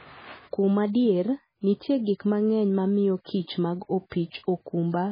Kuom adier, nitie gik mang'eny mamiyo kich mag opich okumba